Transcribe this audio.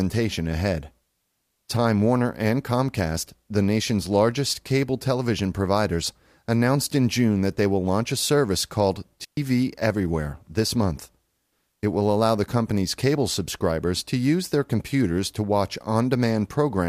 ahead. Time Warner and Comcast, the nation's largest cable television providers, announced in June that they will launch a service called TV Everywhere this month. It will allow the company's cable subscribers to use their computers to watch on demand programs